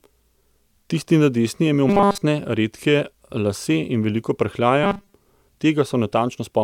Tisti na desni je imel mastne, redke lase in veliko prhljaja, tega se natančno